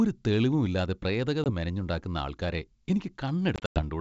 ഒരു തെളിവും ഇല്ലാതെ പ്രേതകഥ മെനഞ്ഞുണ്ടാക്കുന്ന ആൾക്കാരെ എനിക്ക് കണ്ണെടുത്താൽ കണ്ടൂടാ.